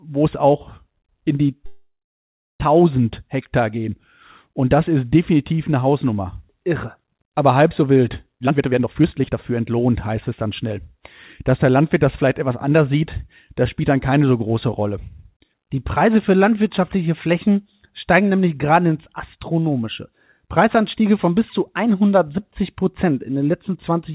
wo es auch in die 1000 Hektar gehen. Und das ist definitiv eine Hausnummer. Irre. Aber halb so wild. Die Landwirte werden doch fürstlich dafür entlohnt, heißt es dann schnell. Dass der Landwirt das vielleicht etwas anders sieht, das spielt dann keine so große Rolle. Die Preise für landwirtschaftliche Flächen steigen nämlich gerade ins Astronomische. Preisanstiege von bis zu 170 Prozent in den letzten 20